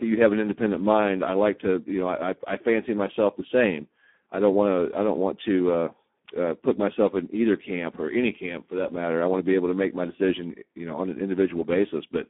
that you have an independent mind. I like to, you know, I, I fancy myself the same. I don't want to. I don't want to. Uh, uh, put myself in either camp or any camp for that matter. I want to be able to make my decision, you know, on an individual basis. But